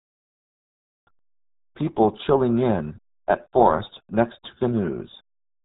People chilling in at forest next to canoes.